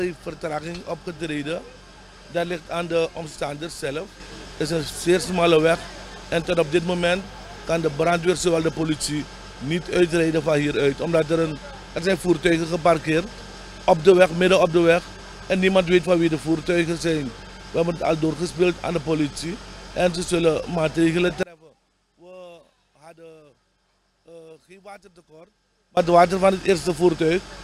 is vertraging opgetreden. Dat ligt aan de omstanders zelf. Het is een zeer smalle weg. En tot op dit moment kan de brandweer, zowel de politie, niet uitrijden van hieruit. Omdat er, een, er zijn voertuigen geparkeerd op de weg, midden op de weg. En niemand weet van wie de voertuigen zijn. We hebben het al doorgespeeld aan de politie en ze zullen maatregelen treffen. We hadden uh, geen watertekort, maar het water van het eerste voertuig